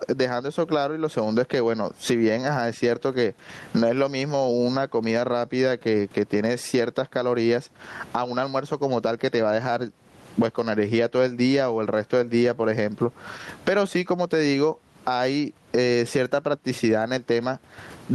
dejando eso claro, y lo segundo es que, bueno, si bien ajá, es cierto que no es lo mismo una comida rápida que, que tiene ciertas calorías a un almuerzo como tal que te va a dejar pues con energía todo el día o el resto del día, por ejemplo. Pero sí, como te digo, hay eh, cierta practicidad en el tema